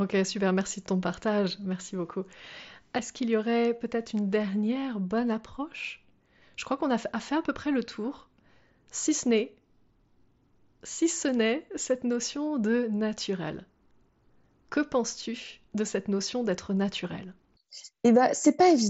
Ok, super, merci de ton partage, merci beaucoup. Est-ce qu'il y aurait peut-être une dernière bonne approche Je crois qu'on a fait à peu près le tour, si ce n'est, si ce n'est cette notion de naturel. Que penses-tu de cette notion d'être naturel et eh bien, c'est pas évident.